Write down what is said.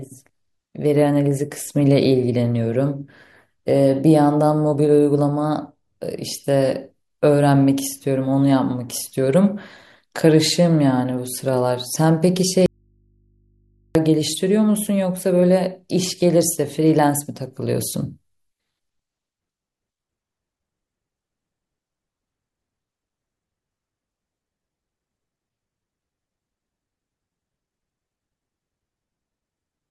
veri analizi kısmı ile ilgileniyorum. Ee, bir yandan mobil uygulama e, işte öğrenmek istiyorum, onu yapmak istiyorum. Karışığım yani bu sıralar. Sen peki şey geliştiriyor musun yoksa böyle iş gelirse freelance mi takılıyorsun?